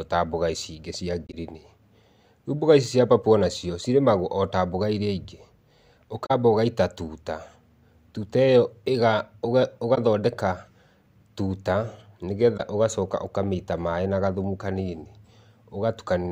ta mboga ici ingĩ cia ngirini. Rĩu mboga ici cia purple onacio cirĩmagwo ota mboga iria ingĩ. Ũkamba ũgaita tuta. Tuta ĩyo ĩga ũgathondeka tuta nĩ getha ũgacoka ũkamĩita maĩ na gathumu kanini. Ũgatukania